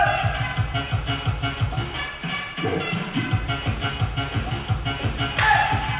Thank